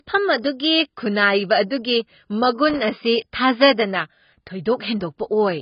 ꯃꯐꯝ ꯑꯗꯨꯒꯤ ꯈꯨꯠꯅꯥꯏꯕ ꯑꯗꯨꯒꯤ ꯃꯒꯨꯟ ꯑꯁꯤ ꯊꯖꯗꯅ ꯊꯣꯏꯗꯣꯛ ꯍꯦꯟꯗꯣꯛꯄ ꯑꯣꯏ